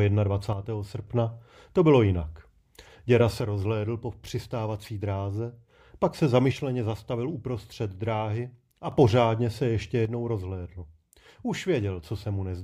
21. srpna to bylo jinak. Děda se rozhlédl po přistávací dráze pak se zamyšleně zastavil uprostřed dráhy a pořádně se ještě jednou rozhlédl. Už věděl, co se mu